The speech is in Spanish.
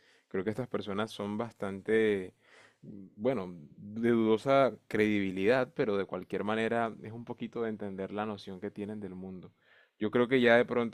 Creo que estas personas son bastante, bueno, de dudosa credibilidad, pero de cualquier manera es un poquito de entender la noción que tienen del mundo. Yo creo que ya de pronto